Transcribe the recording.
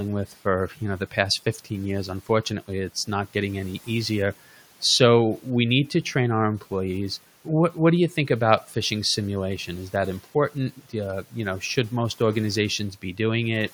with for you know the past 15 years. Unfortunately, it's not getting any easier. So we need to train our employees. What what do you think about phishing simulation? Is that important? Uh, you know, should most organizations be doing it?